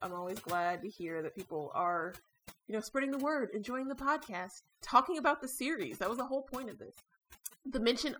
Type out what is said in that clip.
I'm always glad to hear that people are, you know, spreading the word, enjoying the podcast, talking about the series. That was the whole point of this. The mention